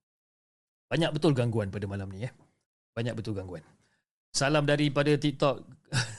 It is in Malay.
Banyak betul gangguan pada malam ni. Eh. Banyak betul gangguan. Salam daripada TikTok